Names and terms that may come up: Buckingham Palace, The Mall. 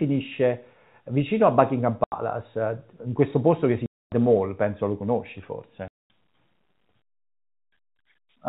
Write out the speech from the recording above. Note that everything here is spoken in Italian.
finisce vicino a Buckingham Palace, eh, in questo posto che si The Mall, penso lo conosci forse.